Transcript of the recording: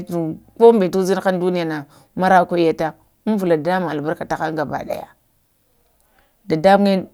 yəta koɓəta uzanhə undayanə, mar akwo yətə unvulə dədəmuŋn albarka kəhəŋ gabəɗəya, dədəmoŋ